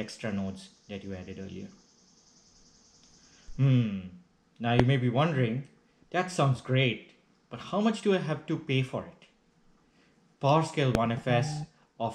extra nodes that you added earlier. Hmm, now you may be wondering, that sounds great, but how much do I have to pay for it? PowerScale OneFS mm-hmm.